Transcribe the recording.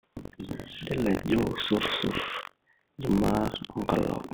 teleju isurrusurr, irmaat onkalaok